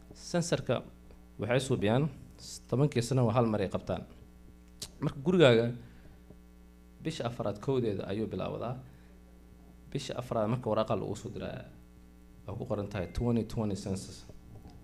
sensorka waxay suubiyaan tobankii sano waa hal ay qabtaan marka gurigaaga bisha afaraad kowdeeda ayuu bilaawadaa bisha afraad marka waraaqa lagu soo diraa a ku qoran tahay twenty twenty census